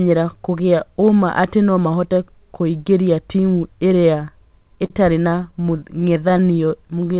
kũmenyera kũgĩa ũũma atĩ nomahote kuingĩria timũ iria itarĩ na